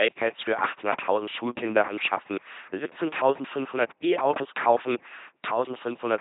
iPads für 800.000 Schulkinder anschaffen, 17.500 E-Autos kaufen,